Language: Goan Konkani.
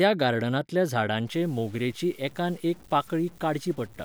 त्या गार्डनांतल्या झाडांचे मोगरेची एकान एक पाकळी काडची पडटा.